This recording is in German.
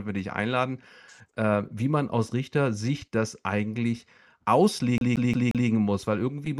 wir dich einladen, äh, wie man aus Richtersicht das eigentlich auslegen muss, weil irgendwie